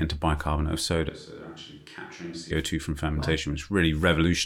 into bicarbonate of soda. So they're actually capturing CO2 from fermentation, which is really revolutionary